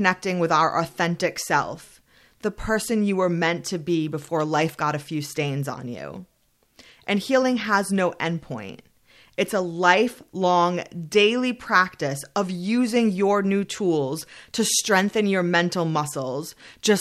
reconnecting with our authentic self, the person you were meant to be before life got a few stains on you. And healing has no endpoint. It's a lifelong daily practice of using your new tools to strengthen your mental muscles, just